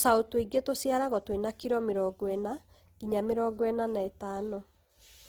Tũcaũ tũingĩ tũciaragwo twĩ na kiro mĩrongo ĩna nginya mĩrongo ĩna na ĩtano.